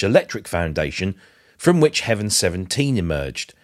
Electric Foundation, from which Heaven 17 emerged,